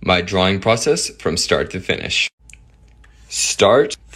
my drawing process from start to finish. Start,